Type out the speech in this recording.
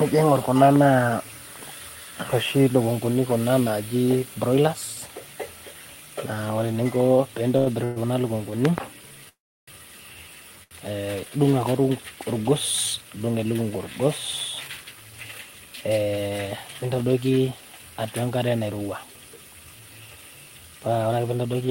aing'orr kuna naa inoshi lukunguini kuna naaji broilers naa ore eninko pintobirr kuna lukunguni eh idung ake orgos nidung elukungu orgos eh nintadoiki atua enkare nairowua paa ore ake pintadoiki